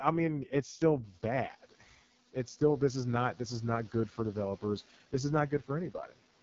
I mean it's still bad. It's still this is not this is not good for developers. This is not good for anybody.